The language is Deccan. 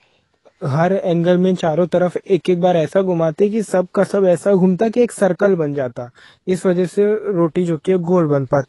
ہر اینگل میں چاروں طرف ایک ایک بار ایسا گھماتے کہ سب کا سب ایسا گھومتا کہ ایک سرکل بن جاتا۔ اس وجہ سے روٹی گول بن پاتی،